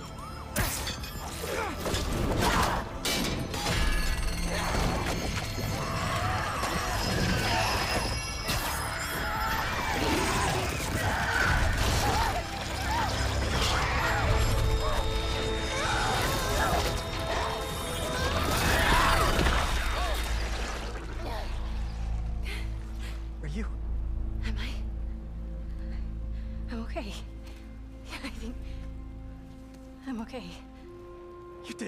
I'm okay. Yeah, I think... I'm okay. You did